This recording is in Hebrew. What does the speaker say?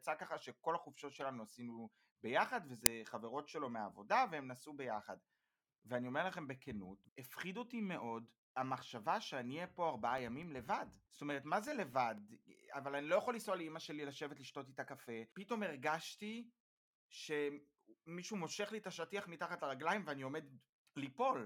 ככה שכל החופשות שלנו עשינו ביחד וזה חברות שלו מהעבודה והם נסעו ביחד ואני אומר לכם בכנות, הפחיד אותי מאוד המחשבה שאני אהיה פה ארבעה ימים לבד. זאת אומרת, מה זה לבד? אבל אני לא יכול לנסוע לאימא שלי לשבת לשתות איתה קפה. פתאום הרגשתי שמישהו מושך לי את השטיח מתחת לרגליים ואני עומד ליפול,